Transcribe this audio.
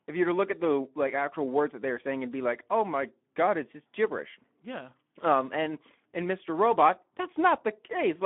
if you were to look at the like actual words that they were saying and be like, "Oh my god, it's just gibberish." Yeah. Um and and Mr. Robot, that's not the case.